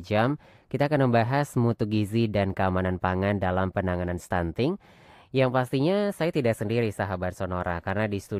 jam, kita akan membahas mutu gizi dan keamanan pangan dalam penanganan stunting. Yang pastinya saya tidak sendiri sahabat Sonora karena di